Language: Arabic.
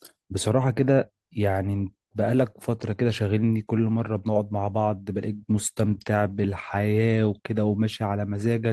بصراحة كده يعني بقالك فترة كده شاغلني كل مرة بنقعد مع بعض بلاقيك مستمتع بالحياة وكده وماشي على مزاجك